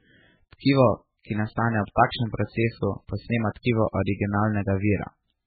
Tkivo, ki nastane ob takšnem procesu, posnema tkivo originalnega vira.